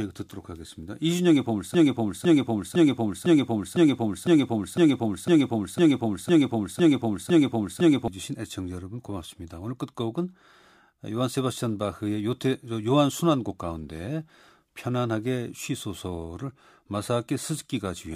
저희가 듣도록 하겠습니다. 이준영의 주신 애청자 여러분 고맙습니다. 오늘 끝곡은 요한 세바스찬 바흐의 요태, 요한 순환곡 가운데 편안하게 쉬소서를 마사키 스즈키가 주연한